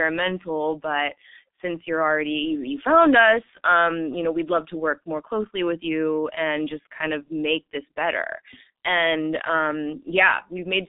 experimental, but since you're already, you, you found us, um, you know, we'd love to work more closely with you and just kind of make this better and um, yeah we've made